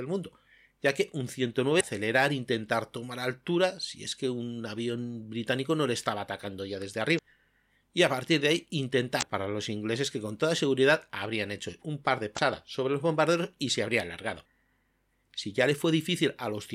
del mundo, ya que un 109 acelerar, intentar tomar altura, si es que un avión británico no le estaba atacando ya desde arriba. Y a partir de ahí intentar atrapar a los ingleses que con toda seguridad habrían hecho un par de pasadas sobre los bombarderos y se habrían alargado. Si ya le fue difícil a los